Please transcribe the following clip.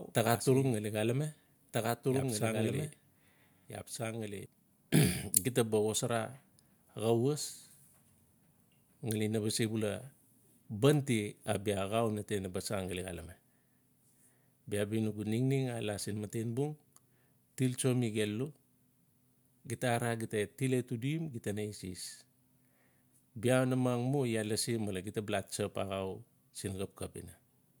ase taxa turung ngali xalame. Iaa xap san ngali gita ba xosara xa was ngali naba sebula banti abia axau na te naba sang ngali xalami. Bia bi nugu ningning ala siin matenbung, tiltso mi gelu, gita arara gita til etudim gita na eses. Bia nameng mu iaa lasi male, gita ba ta so tsap axau siin xapxap ina.